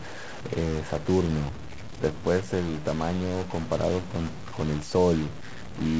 eh, Saturno, después el tamaño comparado con, con el Sol. Y,